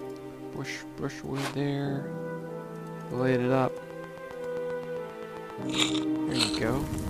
Bush, brushwood there. Light it up. There you go.